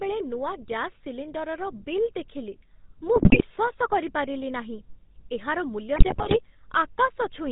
ନୂଆ ଗ୍ୟାସ୍ ସିଲିଣ୍ଡର୍‌ର ବିଲ୍ ଦେଖିଲି, ମୁଁ ବିଶ୍ୱାସ କରିପାରିଲି ନାହିଁ। ଏହାର ମୂଲ୍ୟ ଯେପରି ଆକାଶ